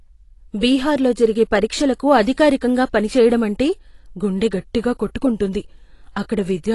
బీహార్లో జరిగే పరీక్షలకు అధికారికంగా పనిచేయడం అంటే గుండె గట్టిగా కొట్టుకుంటుంది. అక్కడ